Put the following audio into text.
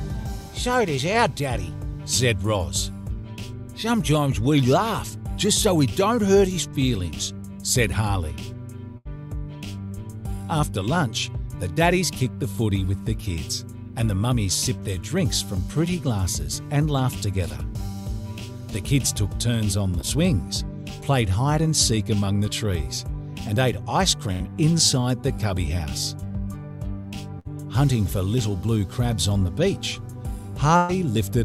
So does our daddy, said Roz. Sometimes we laugh just so we don't hurt his feelings, said Harley. After lunch, the daddies kicked the footy with the kids, and the mummies sipped their drinks from pretty glasses and laughed together. The kids took turns on the swings, played hide and seek among the trees, and ate ice cream inside the cubby house. Hunting for little blue crabs on the beach, Harley lifted